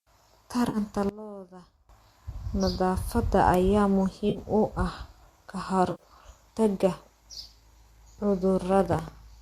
Taranta lo'da, nadaafadda ayaa muhiim u ah ka hortagga cudurrada.